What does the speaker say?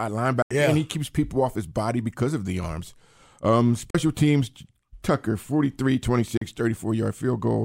linebacker, yeah. and he keeps people off his body because of the arms. Um, special teams: Tucker 43, 26, 34 yard field goals.